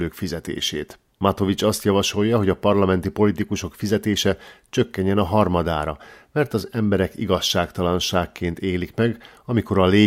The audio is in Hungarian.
fizetését. Matovics azt javasolja, hogy a parlamenti politikusok fizetése csökkenjen a harmadára, mert az emberek igazságtalanságként élik meg, amikor a